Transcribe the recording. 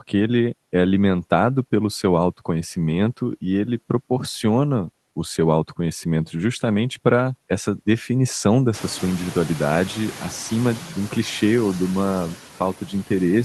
porque ele é alimentado pelo seu autoconhecimento e ele proporciona o seu autoconhecimento justamente para essa definição dessa sua individualidade acima de um clichê ou de uma falta de interesse